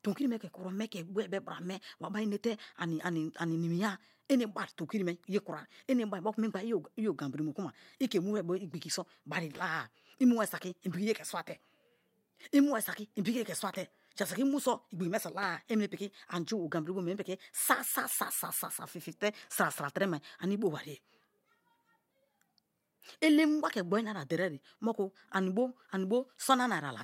Tomikiri me ke kuro were be brame wa inete ani nimiya, enebai tonkiri me ye kuroi enebai moku mingba i oganloiri muku i ke muwere bo igbigi so bari la-a i muwere saki i piki ye ke swate jasaki i mu so igbigi me so la-a i meni piki anju oganbiri bo meni piki sasasa fifiye sira sira tere me ani i piki bowariye elem wa ke gbori naira derie ye moku sona-a naira